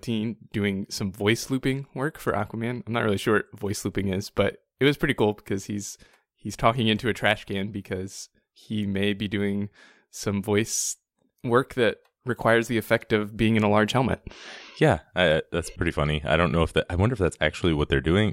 Mateen doing some voice looping work for Aquaman. I'm not really sure what voice looping is, but it was pretty cool because he's he's talking into a trash can because he may be doing some voice work that requires the effect of being in a large helmet. Yeah, I, that's pretty funny. I don't know if that. I wonder if that's actually what they're doing,